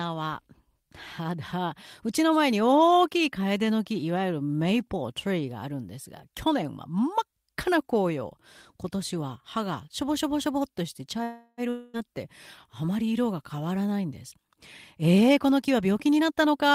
縄ただうちの前に大きいカエデの木いわゆるメイポートリーがあるんですが去年は真っ赤な紅葉今年は葉がしょぼしょぼしょぼっとして茶色なってあまり色が変わらないんですえー、この木は病気になったのか